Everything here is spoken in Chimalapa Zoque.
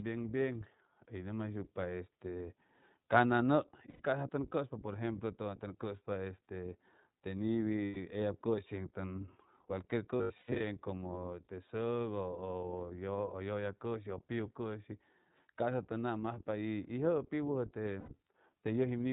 bien bien hʉy nʉmjayshucpa este cana nʉʉ ca'sa tʉn cʉspa por ejemplo tʉwan tʉn cʉspa este te niwi eyab cʉshi jeeŋ tʉn cualquier cʉshi jeeŋ como te sʉk ʉ ʉ ʉ yʉlla cʉshi ʉ piu cʉshi ca'sa tʉn nama ajpa y y jʉʉ pi wʉji te yʉjip